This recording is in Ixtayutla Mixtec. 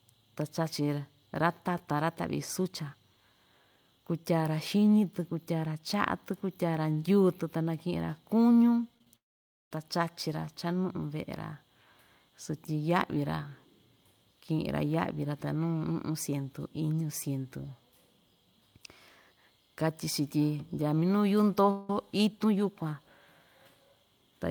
ta chachi ra‑tatan ra‑ta'vi sucha kutya‑ra xiñi‑tɨ kutya‑ra cha'a‑tɨ kutya‑ra ndyu‑tɨ ta naki'in‑ra kuñú ta chachi‑ra chanu'un ve'e‑ra sotyi ya'vi‑ra ki'in‑ra ya'vi‑ra ta nu u'un siendu iñu siendu katyi‑chi tyi ndya minu yuu ndoso itun yukuan ta